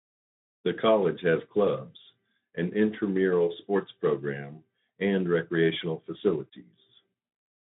The college has clubs, an intramural sports programme and recreational facilities.